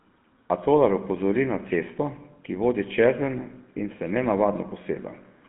A Tolar opozori na cesto, ki vodi čezenj in se nenavadno poseda.